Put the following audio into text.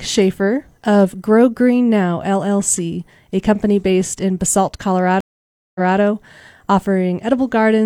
Schaffer of Grow Green Now LLC, a company based in Basalt, Colorado, offering edible gardens